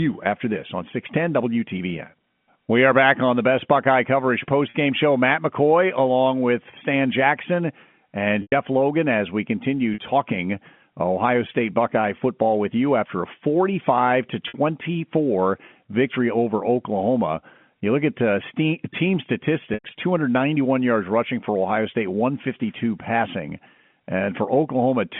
you after this on 610 WTVN. We are back on the best Buckeye coverage post game show. Matt McCoy along with Stan Jackson and Jeff Logan as we continue talking Ohio State Buckeye football with you after a 45 to 24 victory over Oklahoma. You look at uh, team statistics 291 yards rushing for Ohio State, 152 passing, and for Oklahoma,